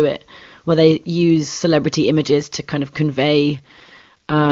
it, where they use celebrity images to kind of convey